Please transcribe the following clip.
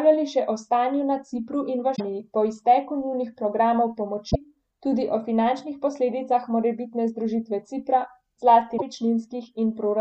še o stanju na Cipru in v Španiji po izteku njunih programov pomoči, tudi o finančnih posledicah morebitne združitve Cipra, zlasti nepremičninskih in